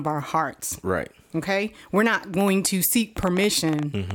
of our hearts. Right. Okay? We're not going to seek permission mm-hmm.